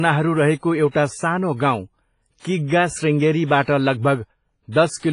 झरनाहरू रहेको एउटा सानो गाउँ किग्गा शृङ्गेरीबाट लगभग दस